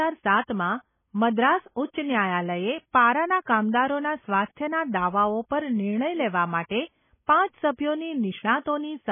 સાતમાં, મદ્રાસ ઉચ્ચ ન્યાયાલયે પારાના કામદારોના સ્વાસ્થ્યના દાવાઓ પર નિર્ણય લેવા માટે પાંચ સભ્યોની નિષ્ણાતોની